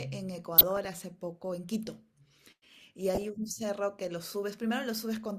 en Ecuador hace poco, en Quito, y hay un cerro que lo subes, primero lo subes con